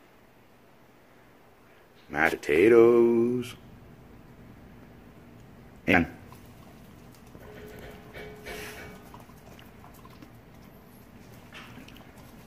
mashed potatoes. Amen.